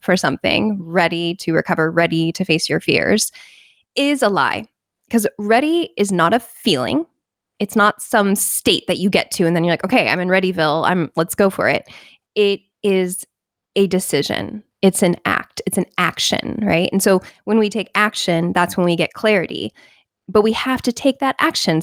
for something, ready to recover, ready to face your fears, is a lie because ready is not a feeling. It's not some state that you get to and then you're like, okay, I'm in Readyville. I'm let's go for it. It is a decision. It's an act. It's an action, right? And so when we take action, that's when we get clarity. But we have to take that action